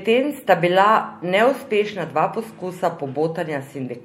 Medtem sta bila neuspešna dva poskusa pobotanja z